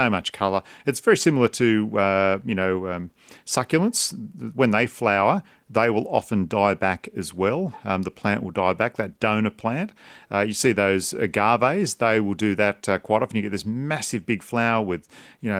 much color. It's very similar to uh, you know um, succulents when they flower they will often die back as well. Um, the plant will die back, that donor plant. Uh, you see those agaves, they will do that uh, quite often. You get this massive big flower with, you know,